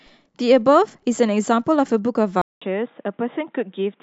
the above is an example of a book of vouchers a person could give to